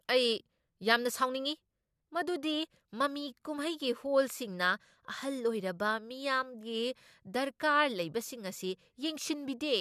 ꯑꯩ ꯌꯥꯝꯅ ꯁꯥꯎꯅꯤꯡꯢ ꯃꯗꯨꯗꯤ ꯃꯃꯤ ꯀꯨꯝꯍꯩꯒꯤ ꯍꯣꯜꯁꯤꯡꯅ ꯑꯍꯜ ꯑꯣꯢꯔꯕ ꯃꯤꯌꯥꯝꯒꯤ ꯗꯔꯀꯥꯔ ꯂꯩꯕꯁꯤꯡ ꯑꯁꯤ ꯌꯦꯡꯁꯤꯟꯕꯤꯗꯦ꯫